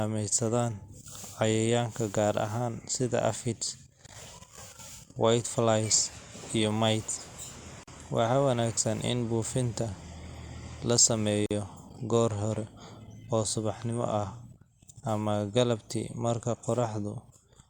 bartilmaameedsadaan cayayaanka gaar ah sida aphids, whiteflies, iyo mites. Waxaa wanaagsan in buufinta la sameeyo goor hore oo subaxnimo ah ama galabtii marka qorraxdu